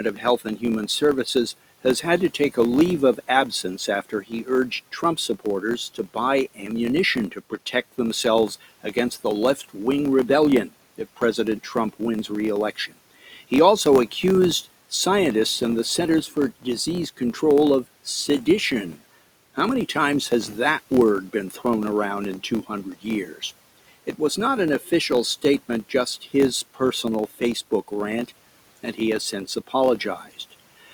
of Health and Human Services has had to take a leave of absence after he urged Trump supporters to buy ammunition to protect themselves against the left wing rebellion if President Trump wins re election. He also accused scientists and the Centers for Disease Control of sedition. How many times has that word been thrown around in 200 years? It was not an official statement, just his personal Facebook rant, and he has since apologized.